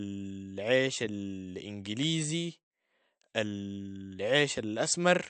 ال- عيش ال- انجليزي، العيش الاسمر،